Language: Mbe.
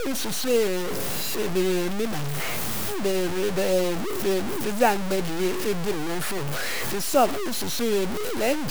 nsuesue e e e nana bizangbe eburo le wufuoro nsuom le e e